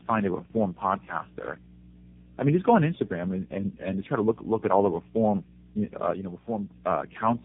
find a reform podcaster. I mean, just go on Instagram and, and, and to try to look, look at all the reform, you know, uh, you know reform uh, accounts